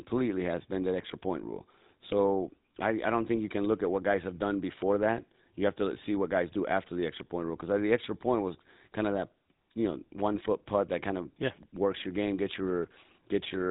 completely has been that extra point rule. So I, I don't think you can look at what guys have done before that. You have to see what guys do after the extra point rule because the extra point was kind of that you know one foot putt that kind of yeah. works your game, gets your get your